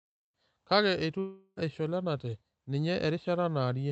Kake eitu eisho Lenante ninye eriishata naarie.